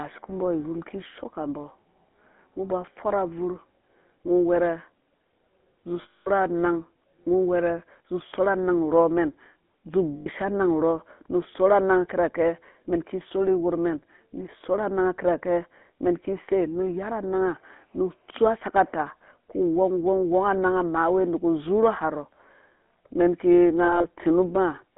nggashu kum mbo irhum kishoo kambo nu mbɔ aforh abvur ngɔ werhɛ zi anang ngo werhɛ zi sorh anang urhɔ mɛn zi gbisha anang urhɔ nu sorh anang kirha kɛ mɛn ki sorhi iyorh mɛn nu tsu ashakata wong wong wɔng ananga maawe nuku zurhu ha rhɔ men ki na tsi nu uba